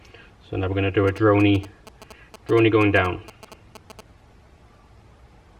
So now we're going to do a droney only going down.